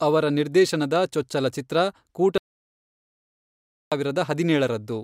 ಅವರ ನಿರ್ದೇಶನದ ಚೊಚ್ಚಲ ಚಿತ್ರ ಕೂಟಥಿಲ್ ಸಾವಿರದ ಹದಿನೇಳರದ್ದು.